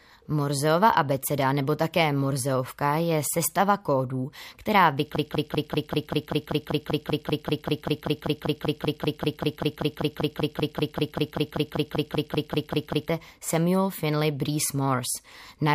Morzeova abeceda nebo také Morzeovka je sestava kódů, která vykládá Samuel Finley Breeze Morse.